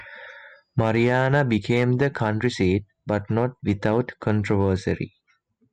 Marianna became the county seat, but not without controversy.